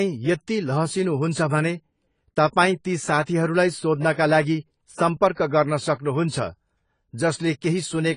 यत्ति लहसिनुहुन्छ भने, तपाईँ ती साथीहरूलाई सोध्नका लागि सम्पर्क गर्न सक्नुहुन्छ, जसले केही सुनेका